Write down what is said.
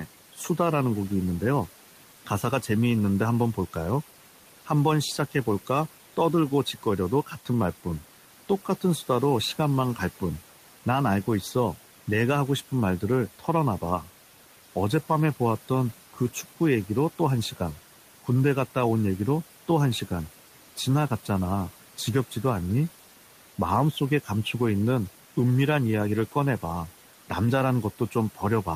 수다라는 곡이 있는데요. 가사가 재미있는데 한번 볼까요? 한번 시작해 볼까? 떠들고 짓거려도 같은 말뿐. 똑같은 수다로 시간만 갈 뿐. 난 알고 있어. 내가 하고 싶은 말들을 털어놔봐. 어젯밤에 보았던 그 축구 얘기로 또 한 시간. 군대 갔다 온 얘기로 또 한 시간 지나갔잖아 지겹지도 않니? 마음속에 감추고 있는 은밀한 이야기를 꺼내봐 남자란 것도 좀 버려봐